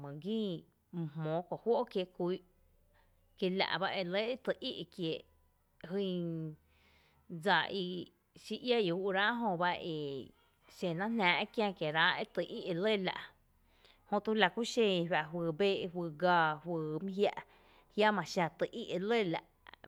my gín my jmóo kó juó’ kiee’ kú’n kí la’ bá re lɇ e tý í’ kiee’ jyn dsa i xi iää iⱥ ‘uú’ ráa’ jöba e xénáa’ jnáa’ i kiä kieerá’ tý í’ e lɇ la’ jötu la ku xen juⱥ’ juyy bee’ juyy gaa juyy mí jia’ jiama xa tý í’ e lɇ la’